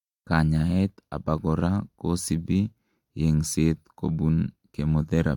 kanyaet abakora kisibi yengset kobun chemotherapy